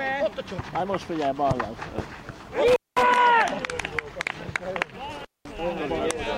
Hát most figyelj, Balázs! Igen! Balázs!